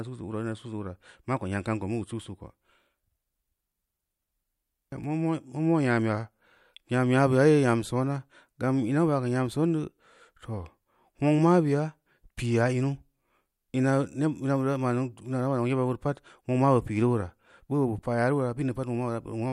deu susu ura, ningna deu susu ura, maako nyam kam ko mu ud susu ko. Mu ma’ nyam yaa, nyam nyaa beya yoo nyam soona, gam ina mu bageu nyam soon ni, too nulong maa beya piiya inu ina bura manni, ina bura ma’n zong yeba bureu pad nung maabe piireu keura, beunaa bu pa yare bira bi’n neu pad nulong mabe